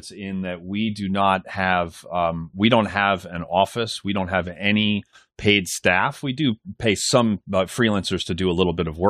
in that we do not have um, we don't have an office we don't have any paid staff we do pay some uh, freelancers to do a little bit of work